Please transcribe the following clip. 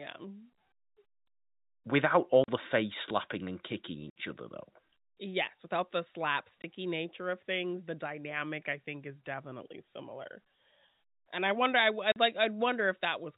yeah. Without all the face slapping and kicking each other, though. Yes, without the slapsticky nature of things, the dynamic I think is definitely similar. And I wonder, I, would like, I'd wonder if that was